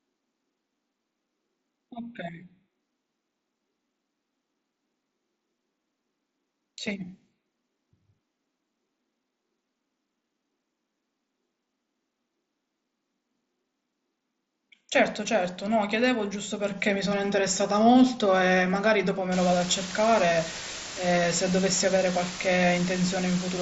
Ok, sì. Certo, certo, no, chiedevo giusto perché mi sono interessata molto e magari dopo me lo vado a cercare. eh, se dovessi avere qualche intenzione in futuro